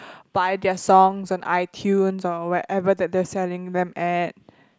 buy their songs on iTunes or wherever that they're selling them at